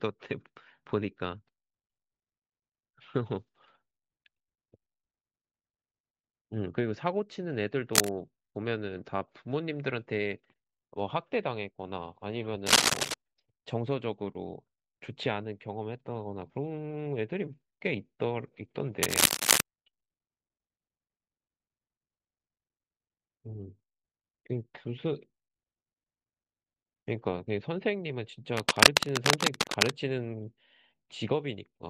보니까. 응, 그리고 사고 치는 애들도 보면은 다 부모님들한테 뭐 학대당했거나 아니면은 뭐 정서적으로 좋지 않은 경험을 했다거나 그런 애들이 꽤 있더, 있던데. 음, 그 교수, 그러니까 그 선생님은 진짜 가르치는 선생, 가르치는 직업이니까